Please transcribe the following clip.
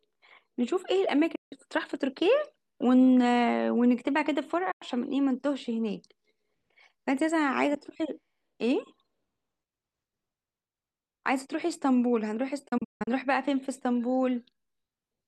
نشوف ايه الأماكن بتطرح في تركيا ون... ونكتبها كده في ورقة عشان ايه ما نتوهش هناك فانت مثلا عايزة تروحي ايه عايزة تروحي اسطنبول هنروح اسطنبول هنروح بقى فين في اسطنبول